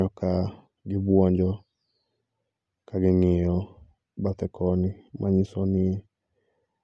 ka gibuonjo ka ging'iyo bathe koni manyiso ni